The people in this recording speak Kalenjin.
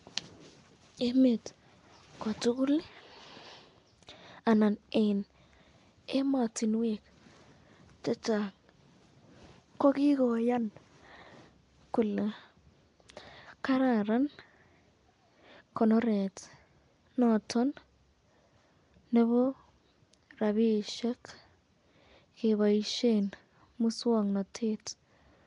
emet kotukul anan eng ematinwek chechang ko kikoyan kole kararan konoret noton nebo rapishek keboisyen muswoknotet